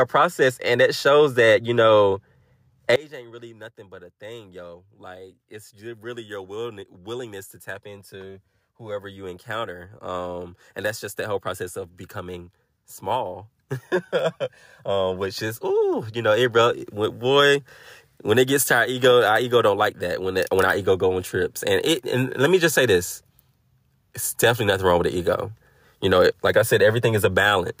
process and it shows that you know age ain't really nothing but a thing yo like it's really your will- willingness to tap into whoever you encounter um, and that's just the whole process of becoming small um, which is ooh, you know, it bro, boy, when it gets to our ego, our ego don't like that when it, when our ego go on trips. And it and let me just say this, it's definitely nothing wrong with the ego. You know, like I said, everything is a balance.